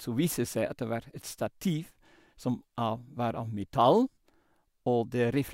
så viste det seg at det var et stativ som av var av metall, og det